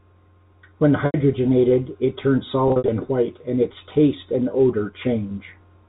When hydrogenated, it turns solid and white and its taste and odor change.